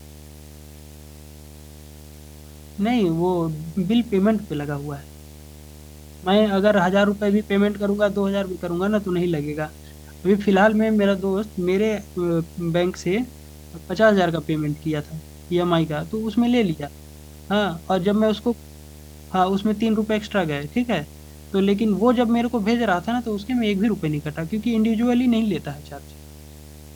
नहीं वो bill payment पे लगा हुआ है मैं अगर हजार रुपये भी पेमेंट करूंगा दो हजार भी करूंगा ना तो नहीं लगेगा अभी फिलहाल में मेरा दोस्त मेरे बैंक से पचास हजार का पेमेंट किया था ईएमआई का तो उसमें ले लिया हाँ और जब मैं उसको हाँ उसमें तीन रुपये एक्स्ट्रा गए ठीक है तो लेकिन वो जब मेरे को भेज रहा था ना तो उसके में एक भी रुपये नहीं कटा क्योंकि इंडिविजुअली नहीं लेता है चार्ज